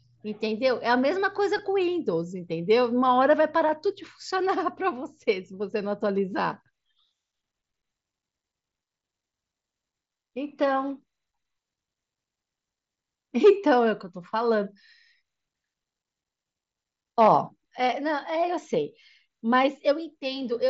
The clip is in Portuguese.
entendeu? É a mesma coisa com o Windows, entendeu? Uma hora vai parar tudo de funcionar para você se você não atualizar. Então, então é o que eu tô falando. Ó, é, não, é, eu sei. Mas eu entendo, eu,